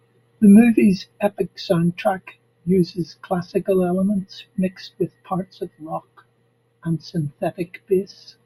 The movie's epic soundtrack uses classical elements mixed with parts of rock and synthetic bass.